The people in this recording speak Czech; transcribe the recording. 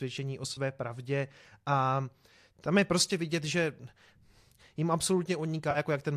přesvědčení o své pravdě a mm, tam je prostě vidět, že jim absolutně uniká, jako jak ten